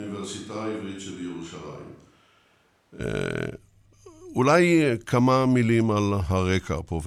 ובאוניברסיטה העברית שבירושלים. אה, אולי כמה מילים על הרקע,